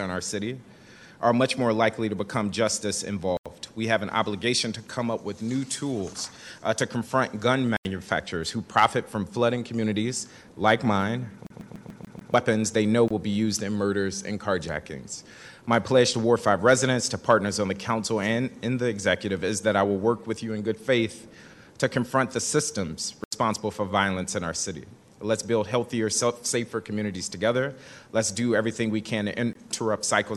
in our city are much more likely to become justice involved. We have an obligation to come up with new tools uh, to confront gun manufacturers who profit from flooding communities like mine weapons they know will be used in murders and carjackings. My pledge to Ward 5 residents, to partners on the council and in the executive is that I will work with you in good faith to confront the systems responsible for violence in our city. Let's build healthier, safer communities together. Let's do everything we can to interrupt cycles